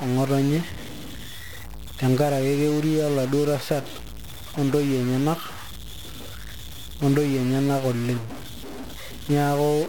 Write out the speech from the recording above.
ong'otonye tenkaraki keuria oladuo tasat ontoyie enyenak oleng niaku